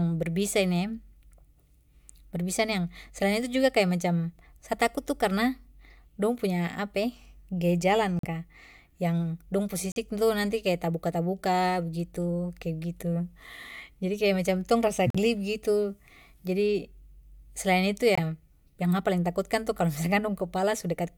yang berbisa ni e. Berbisa ni yang, selain itu juga kaya macam sa takut tu karena dong punya gaya jalan ka yang dong pu sisik tu nanti kaya tabuka-tabuka begitu, kayak gitu. Jadi kaya macam tong mcam rasa geli begitu. Jadi selain itu ya yang sa paling yang takutkan tu kalo misalkan dong kepala su dekat